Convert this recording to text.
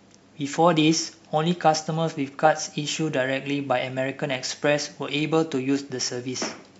before this only customers with cards issued directly by American Express were able to use the service